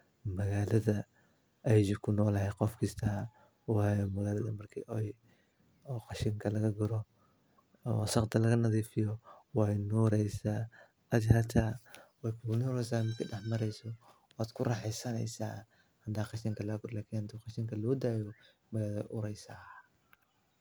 magaalada ay jikoo nool ay qof kista. Waayo, magaalada markay oy, oo qashinka laga guro, wa sakh ta laga nadiifiyo. Waay nuuraysaa, hadii hata way ku guulnooraysaa mikay dhamaraysaa, wadku raaxaysanaysa. Haddaan kashinka lagu gurigayo kiin kashinka loo daayo magaalada uraysa.